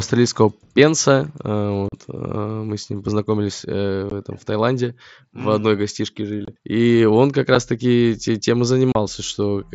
австралийского пенса. Э, вот, э, мы с ним познакомились э, там, в Таиланде, mm-hmm. в одной гостишке жили. И он как раз-таки тем и занимался, что